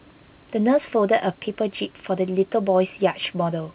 the nurse folded a paper jib for the little boy's yacht model